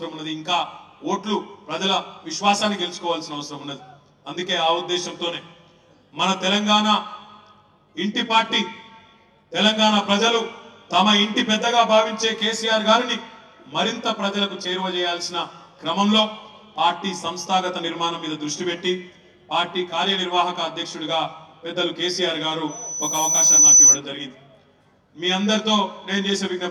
ఉన్నది ఇంకా ఓట్లు ప్రజల విశ్వాసాన్ని గెలుచుకోవాల్సిన అవసరం ఉన్నది అందుకే ఆ ఉద్దేశంతోనే మన తెలంగాణ ఇంటి పార్టీ తెలంగాణ ప్రజలు తమ ఇంటి పెద్దగా భావించే కేసీఆర్ గారిని మరింత ప్రజలకు చేరువ చేయాల్సిన క్రమంలో పార్టీ సంస్థాగత నిర్మాణం మీద దృష్టి పెట్టి పార్టీ కార్యనిర్వాహక అధ్యక్షుడిగా పెద్దలు కేసీఆర్ గారు ఒక అవకాశాన్ని నాకు ఇవ్వడం జరిగింది మీ అందరితో నేను చేసే విజ్ఞప్తి